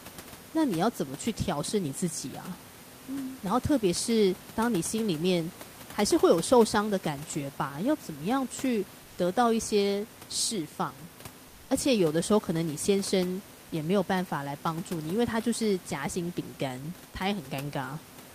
那你要怎么去调试你自己啊？嗯，然后特别是当你心里面。还是会有受伤的感觉吧？要怎么样去得到一些释放？而且有的时候可能你先生也没有办法来帮助你，因为他就是夹心饼干，他也很尴尬。